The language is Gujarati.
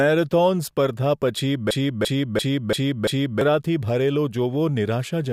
મેરેથોન સ્પર્ધા પછી કચરાથી ભરેલો જોવો નિરાશાજનક